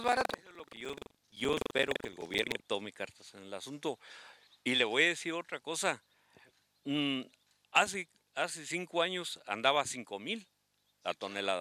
barato. Eso es lo que yo, yo espero que el gobierno tome cartas en el asunto. Y le voy a decir otra cosa. Mm, hace, hace cinco años andaba a cinco mil la tonelada.